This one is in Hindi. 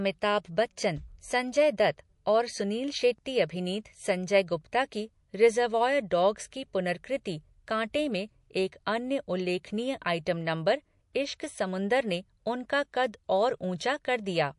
अमिताभ बच्चन, संजय दत्त और सुनील शेट्टी अभिनीत संजय गुप्ता की 'रिज़र्वायर डॉग्स' की पुनर्कृति 'कांटे' में एक अन्य उल्लेखनीय आइटम नंबर 'इश्क समुंदर' ने उनका कद और ऊंचा कर दिया।